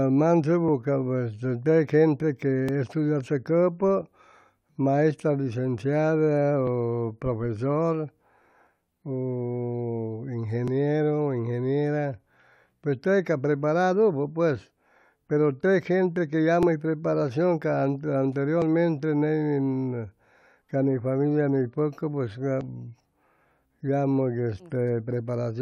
mansebu cap este tec gente que estudischʉcʉpʉ maestra, licenciada, u profesor u ingenieru. ingeniera pues tec ca preparadupʉ pues pero tec gete que yamʉ hʉy poreparacion ca anteriormente ney ca ni familia ni pʉcʉ pues cap yamʉg este preparacion